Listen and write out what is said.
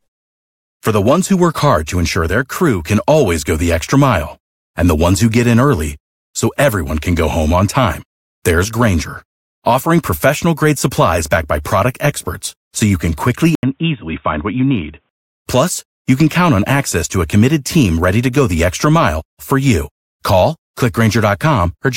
For the ones who work hard to ensure their crew can always go the extra mile, and the ones who get in early so everyone can go home on time, there's Grainger, offering professional grade supplies backed by product experts so you can quickly and easily find what you need. Plus, you can count on access to a committed team ready to go the extra mile for you. Call, clickgranger.com, or